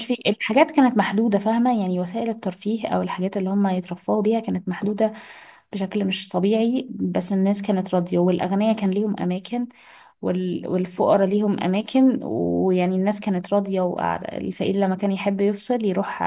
في الحاجات كانت محدودة فاهمة يعني وسائل الترفيه أو الحاجات اللي هم يترفهوا بيها كانت محدودة بشكل مش طبيعي بس الناس كانت راضية والأغنياء كان ليهم أماكن وال- والفقراء ليهم أماكن ويعني الناس كانت راضية وقاعدة الفقير لما كان يحب يفصل يروح